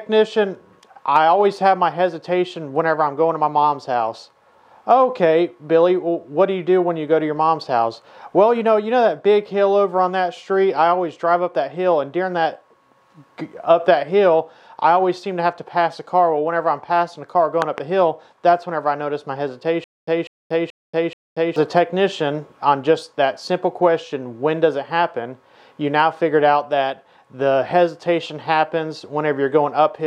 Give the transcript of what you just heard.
technician i always have my hesitation whenever i'm going to my mom's house okay billy well, what do you do when you go to your mom's house well you know you know that big hill over on that street i always drive up that hill and during that up that hill i always seem to have to pass a car well whenever i'm passing a car going up the hill that's whenever i notice my hesitation as a technician on just that simple question, when does it happen, you now figured out that the hesitation happens whenever you're going uphill